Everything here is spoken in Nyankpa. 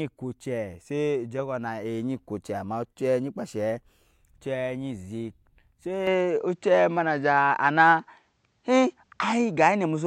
kɔɔ cɛ sai jacob na e enyi kɔɔ cɛ ama cɛ gyi kpashɛ cɛ gyi zɛk sa ucɛ manager ana ni ga inda musu